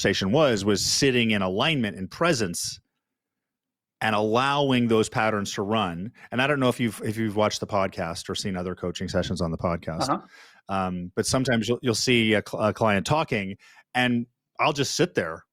was was sitting in alignment and presence and allowing those patterns to run. And I don't know if you've if you've watched the podcast or seen other coaching sessions on the podcast, uh-huh. um, but sometimes you'll, you'll see a, cl- a, client talking, and I'll just sit there,